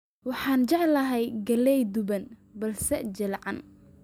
Waxaan jeclahay galley duban balse jilcan